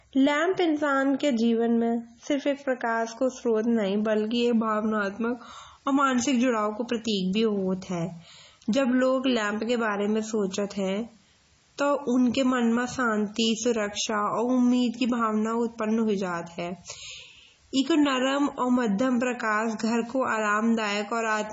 लैंप इंसान के जीवन में सिर्फ़ एक प्रकाश का स्रोत नहीं बल्कि एक भावनात्मक और मानसिक जुड़ाव का प्रतीक भी होता है। जब लोग लैंप के बारे में सोचते हैं तो उनके मन में शांति, सुरक्षा और उम्मीद की भावना उत्पन्न हो जाती है। एक नरम और मध्यम प्रकाश घर को आरामदायक और आत्मीय